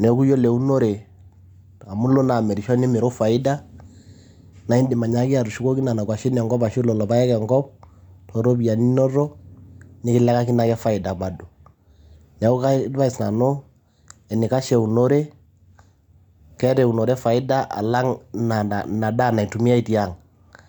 neaku ore eunore amu ilo naa amiru nimiru faida, naa indim ashomo ashuko ki nena kwashen ashu leleo paek enkop too ropiyiani ninoto nikilekekino ake faida bado. Neaku kaiadvace nanu enaikash eunore, keata eunore faida alang' ina daa naitumiai ti ang.